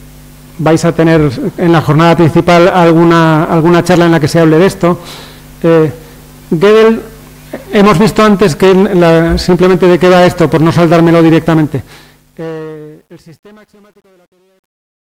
vais a tener en la jornada principal alguna, alguna charla en la que se hable de esto. Eh, Gödel, hemos visto antes que simplemente de qué va esto, por no saldármelo directamente. Eh, el sistema axiomático de la teoría de conjuntos